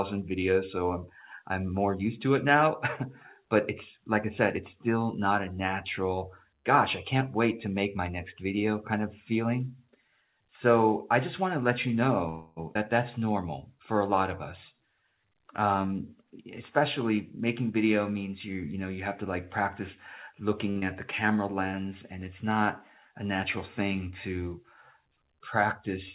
thousand videos. So I'm, I'm more used to it now, but it's like I said, it's still not a natural gosh, I can't wait to make my next video kind of feeling. So I just want to let you know that that's normal for a lot of us. Um, especially making video means you, you know, you have to like practice looking at the camera lens and it's not a natural thing to practice